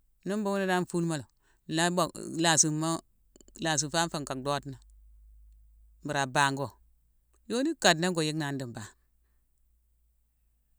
Nin mbhughune dan fulema lo, nlaa lasimo-lhasifan fo nka dhoodena, mburu a bango. Yoni kadena go yick na ni di mbangh.